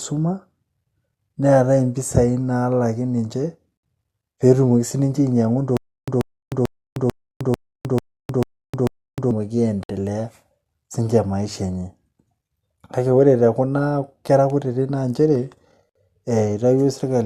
isuma, neetae impisai nalaki ninche petumoki ninche ainyiangu ntokitin petumoki aendelea sinche maisha enye , kake ore tekuna kera kutiti naa nchere eitayio sirkali